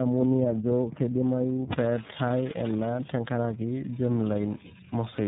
Kedamuni aajo keidimayu peetaa ena tenkaraki germline mosaicism.